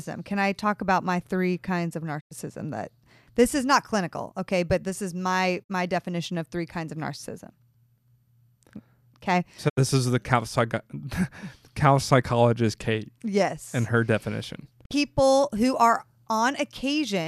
Can I talk about my three kinds of narcissism that this is not clinical, okay, but this is my my definition of three kinds of narcissism. Okay. So this is the cow, cow psychologist Kait. Yes. And her definition. People who are on occasion